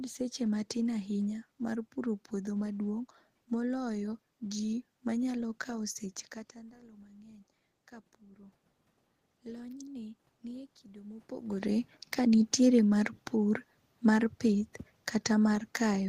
seche matin ahinya mar puro puodho maduong moloyo ji ma nyalo kao seche kata ndalo mang'eny ka puro. Lony ni e kido ma opogore ka nitiere mar pur, mar pith ,kata mar kayo.